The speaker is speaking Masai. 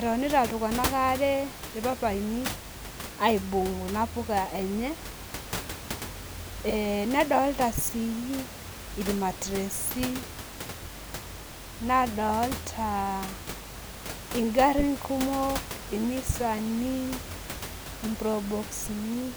etonita ltunganak aare irpapaini aarebaibung kuna puka enye nadolta irmatiresi nadolta mpuka kumok inisani imropoxi